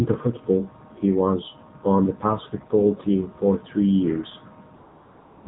to football, he was on the basketball team for three years.